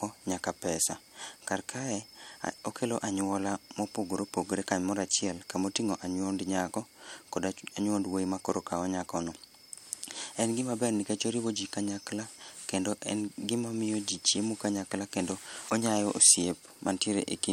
nyaka pesa. Kar kae, okelo anyuola mopogre opogre kamoro achiel kamoting'o anyuond nyako, kod anyuond wuoyi makoro kaw nyakono. En gima ber nikech oriwo jii kanyakla kendo en gima miyo jii chiemo kanyakla kendo onyayo osiep mantiere e kind